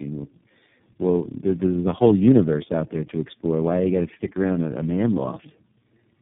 mean, well, well there's a whole universe out there to explore. Why do you got to stick around a, a man loft?